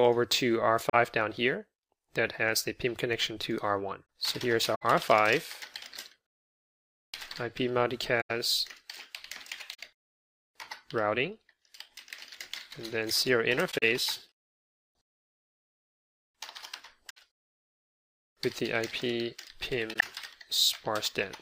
over to R5 down here that has the PIM connection to R1. So here's our R5, IP multicast routing, and then see our interface with the IP PIM sparse dense.